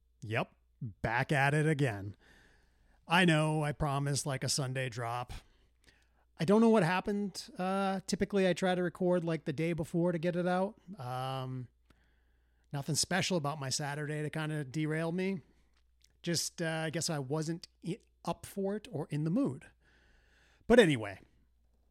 Yep, back at it again. I know, I promised like a Sunday drop. I don't know what happened. Uh, typically, I try to record like the day before to get it out. Um, nothing special about my Saturday to kind of derail me. Just, uh, I guess I wasn't up for it or in the mood. But anyway,